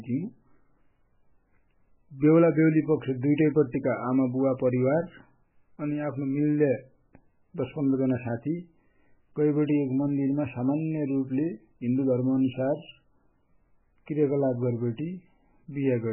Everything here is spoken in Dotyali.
थिउ, बेहुला बेहुलि पक्ष दुइटै पट्टी का आमा बुवा परिवार अनि आफ्नो मिल्दया दश पन्ध्र जना सथि गैबटी एक मन्दिर मा सामान्य रुपले हिन्दु धर्म अनुसार क्रियकलाप गर्बटी बिहा